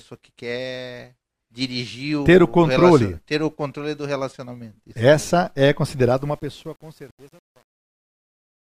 pessoa que quer dirigir o ter o controle, o ter o controle do relacionamento. Isso Essa é considerada uma pessoa com certeza tóxica, né?